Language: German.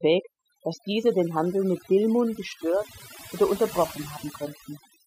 erwägt, dass diese den Handel mit Dilmun gestört oder unterbrochen haben könnten.